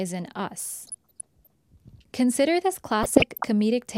is in us. Consider this classic comedic